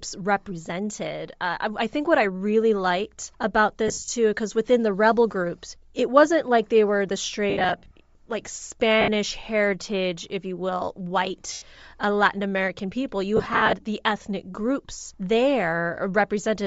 represented. Uh, I, I, think what I really liked about this too, because within the rebel groups, it wasn't like they were the straight up like Spanish heritage, if you will, white uh, Latin American people. You had the ethnic groups there represented